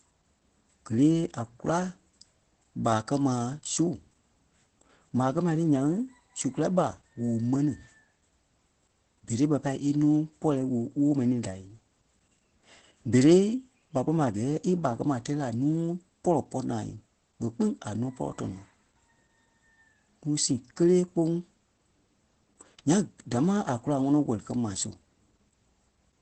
Gelee a kula ɓâa kɛ́ ma sui. M̀âa kɛ́ ma tí nyaŋ su kulâi ɓa ŋ̀ɔ́o mɛnii. Berei ɓa pâi ínuu pɔlɔ woo- wóo mɛnii la. Berei ɓa pɔri mai a gɛɛ í ɓâa kɛ́ ma tɛɛ la núu pɔlɔ pɔ́ naa vè kpîŋ a nuu pɔlɔ tɔnɔɔ, nuu sii kélee kpóŋ. Nýaŋ dámaa a kulâi ŋɔnɔ wɛli-kɛ́-ma su,